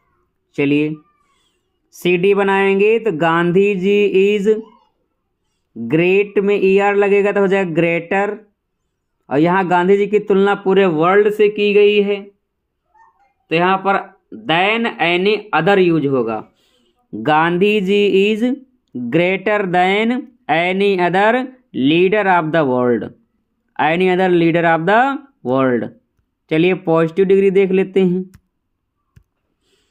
चलिए सी बनाएंगे तो गांधी जी इज ग्रेट में ई e आर लगेगा तो हो जाएगा ग्रेटर और यहाँ गांधी जी की तुलना पूरे वर्ल्ड से की गई है तो यहाँ पर दैन एनी अदर यूज होगा Gandhi ji is greater than any other leader of the world any other leader of the world चलिए पॉजिटिव डिग्री देख लेते हैं